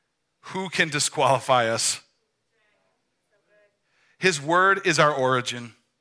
Who can disqualify us? His word is our origin.